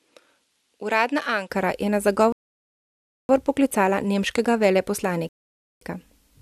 Uradna Ankara je na zagovor poklicala nemškega veleposlanika.